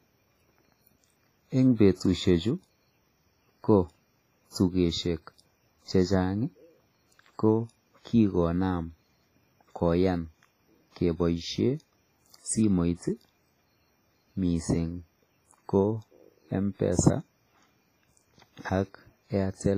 eng betusiek chuu ko tugesiek che chaang ko kikonaam koyaan kebaisheen simoit ii missing ko mpesa ak Airtel